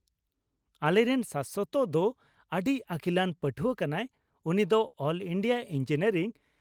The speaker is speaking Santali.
ᱟᱞᱮᱨᱮᱱ ᱥᱟᱥᱥᱚᱛ ᱫᱚ ᱟᱹᱰᱤ ᱟᱹᱠᱤᱞᱟᱱ ᱯᱟᱹᱴᱷᱣᱟᱹ ᱠᱟᱱᱟᱭ ! ᱩᱱᱤ ᱫᱚ ᱚᱞ ᱤᱱᱰᱤᱭᱟ ᱤᱝᱡᱤᱱᱤᱭᱟᱨᱤᱝ